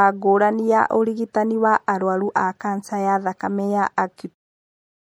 ngũrani ya ũrigitani wa arũaru ma kanca ya thakame ya acute myeloid ya